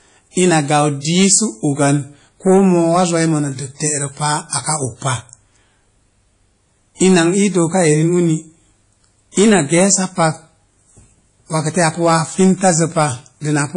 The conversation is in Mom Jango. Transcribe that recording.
ina gau dii su ogan ko moo waz a dəg te'rə páá aka og pa. Ina n ii dooka eni uni. Ina geesa pak wakateya apu waa fintazzə pa. dəna apu